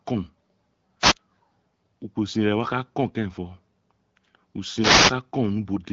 kun ukpesin re wa ka kon kerenfo usin re wa ka kon ni ubo